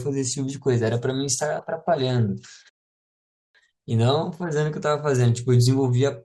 fazer esse tipo de coisa, era pra mim estar atrapalhando. E não fazendo o que eu tava fazendo. Tipo, eu desenvolvia